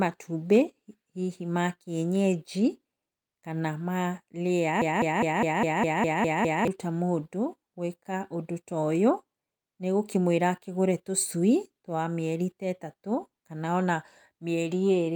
matumbĩ hihi ma kĩenyenji kana ma layers ingĩruta mũndũ gwĩka ũndũ ta ũyũ nĩ gwũkĩmwĩra agũre tũcui twa mĩeri ĩtatũ kana ona mĩeri ĩrĩ